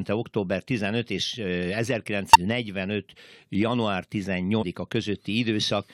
október 15 és 1945. január 18-a közötti időszak,